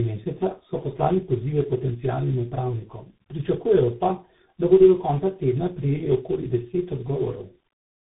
meseca so poslali pozive potencialnim upravnikom, pričakujejo pa, da bodo do konca tedna prejeli okoli deset odgovorov.